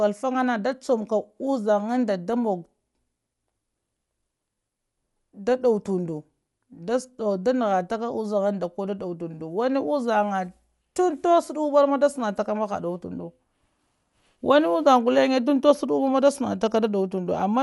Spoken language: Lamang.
anga da chumanka uzanga da dowo tunɗu da nahataka uzanga koh da dowo tunɗu wanni uzanga tun tosde upa, a ma da sanataka ha dowo tunuwo wani uzanga gullenge tunɗ tasde upa, a ma da sanataka da dowo tundu ama